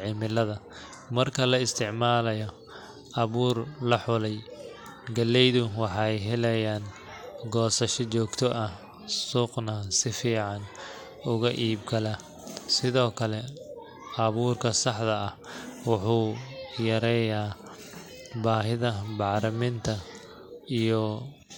cimilada. Marka la isticmaalo abuur la xulay, galeyda waxay helayaan goosasho joogto ah, suuqna si fiican uga iibgala. Sidoo kale, abuurka saxda ah wuxuu yareynayaa baahida bacriminta iyo